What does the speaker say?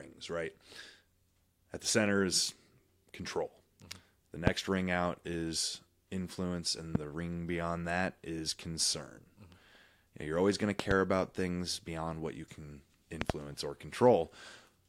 rings, right? At the center is control. Mm-hmm. The next ring out is influence, and the ring beyond that is concern you're always going to care about things beyond what you can influence or control.